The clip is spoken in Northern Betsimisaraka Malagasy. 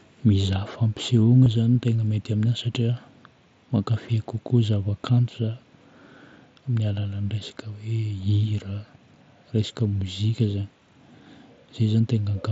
Mizaha fampisehoana zagny tegna mety aminahy satria mankafy kokoa zava-kanto za amin'ny alalan'ny resaka hoe hira, resaka mozika zagny. Zay zagny tegna